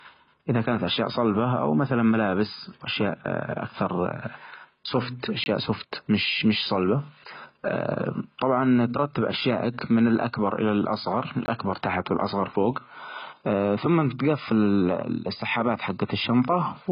إذا كانت أشياء صلبة أو مثلا ملابس أشياء أكثر سوفت أشياء سوفت مش-مش صلبة، آآ طبعا ترتب أشيائك من الأكبر الى الأصغر، الأكبر تحت والأصغر فوج، آآ ثم بتجفل ال-السحابات حجت الشنطة